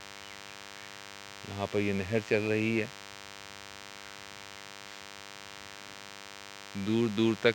यहाँ पर ये नहर चल रही है दूर दूर तक